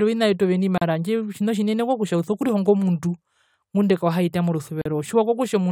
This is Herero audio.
oveni ovina vyetu oveni mara hanjde otjina otjinene ookutja uso kurihonga omundu ngunda kwahita morusuvero otjiwa kokutja